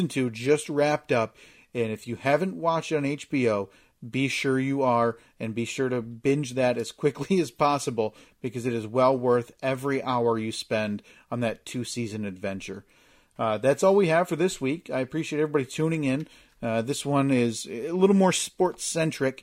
two just wrapped up, and if you haven't watched on HBO, be sure you are, and be sure to binge that as quickly as possible because it is well worth every hour you spend on that two season adventure. Uh, that's all we have for this week. I appreciate everybody tuning in. Uh, this one is a little more sports centric,